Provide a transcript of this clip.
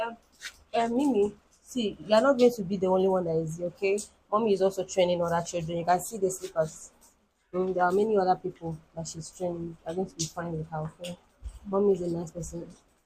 uh, uh, Mimi see you are not going to be the only one that is okay mommy is also training other children you can see the slippers mm, there are many other people that she's training are going to be fine with her okay mommy is a nice person